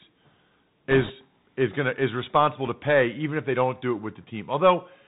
is is gonna is responsible to pay even if they don't do it with the team. Although,